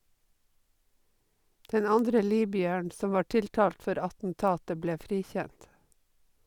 Den andre libyeren som var tiltalt for attentatet ble frikjent.